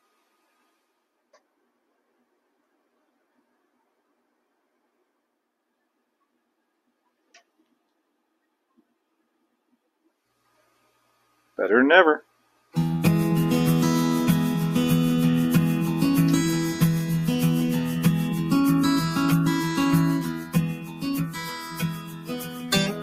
Better than ever.